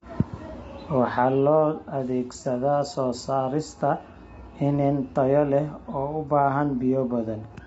Waxa loo adeegsadaa soo saarista iniin tayo leh oo u baahan biyo badan.